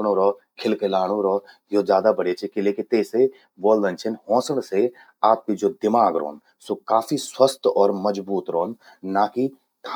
रौ, खिलखिलाणूं रौ, यो ज्यादा बढ़िया चि, किले कि तेसे ब्वोलदन छिन हौंसण से आपकु ज्वो दिमाग रौंद, स्वो काफी स्वस्थ अर मजबूत रौंद। ना कि